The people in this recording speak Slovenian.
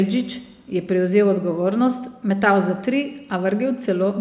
Preldžić je prevzel odgovornost, metal za tri, a vrgel celo